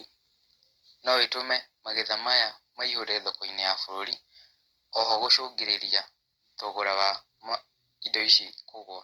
no ĩtũme magetha maya maihũre thoko-inĩ ya bũrũri, oho gũcũngĩrĩria thogora wa indo ici kũgũa.